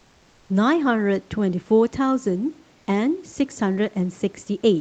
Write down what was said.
nine hundred twenty four thousand and six hundred and sixty eight